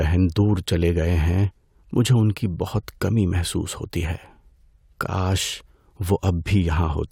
بھائی دور چلے گئے ہیں مجھے ان کی بہت کمی محسوس ہوتی ہے۔ کاش وہ اب بھی یہاں ہوتے۔